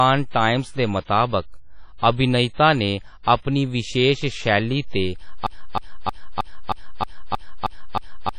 times दे मताबक, “अभिनेता ने अपनी विशेश शैली ते